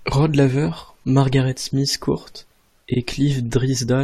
Rod Laver, Margaret Smith Court et Cliff Drysdale